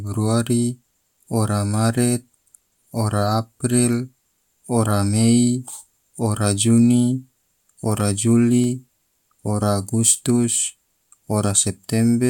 februari, ora maret, ora april, ora mei, ora juni, ora juli, ora agustus, ora september,